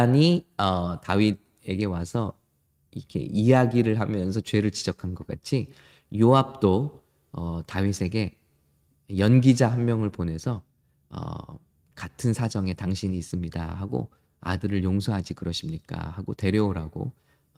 나단이 어, 다윗에게 와서 이렇게 이야기를 하면서 죄를 지적한 것 같이 요압도 어, 다윗에게 연기자 한 명을 보내서 어, 같은 사정에 당신이 있습니다 하고 아들을 용서하지 그러십니까 하고 데려오라고